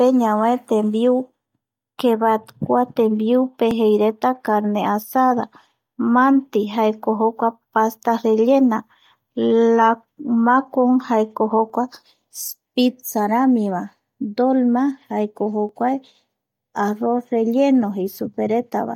ñanoi tembiu, kevat kua tembiupe jeireta carne asada, manti jaeko jokua pasta rellena, latmacu jaeko jokua, pitza ramivae dolma, jaeko jokuae arroz reeleno jei supe retava,